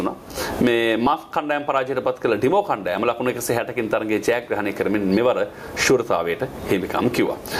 ගැසුණා. මේ මස් කණ්ඩයම් පරාජයට පත් කළ ඩිමෝ කණ්ඩයම ලකුණු එකසේ හැටකින් තරගේ ජයග්‍රහණය කරමින් මෙවර ශුරතාවයට හිමිකම් කිව්වා.